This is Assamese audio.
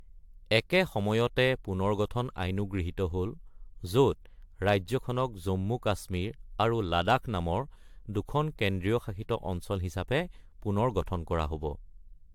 একে সময়তে পুনৰ্গঠন আইনো গৃহীত হ’ল, য’ত ৰাজ্যখনক জম্মু-কাশ্মীৰ আৰু লাডাখ নামৰ দুখন কেন্দ্ৰীয় শাসিত অঞ্চল হিচাপে পুনৰ গঠন কৰা হ’ব।